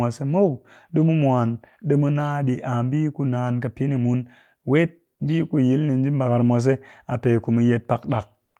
mwase muw, ɗi mu mwan ɗi mu nna ɗii a mbii ku naan ƙɨ pɨ ni mun, wet mbii ku yil ni nji ɓakar mwase a pe ku mu yet pak ɗak